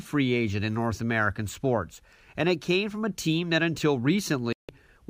free agent in North American sports. And it came from a team that until recently